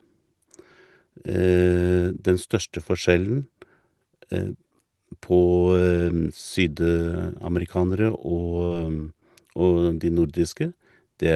Den største forskjellen på sydamerikanere og og de nordiske, det